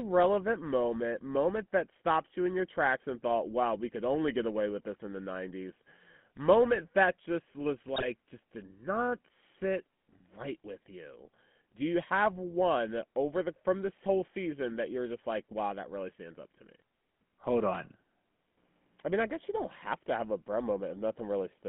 relevant moment, moment that stopped you in your tracks and thought, wow, we could only get away with this in the 90s. Moment that just was like, just did not sit right with you. Do you have one over the from this whole season that you're just like, wow, that really stands up to me? Hold on. I mean, I guess you don't have to have a bruh moment if nothing really stood